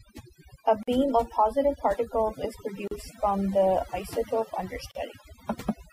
A beam of positive particles is produced from the isotope under study.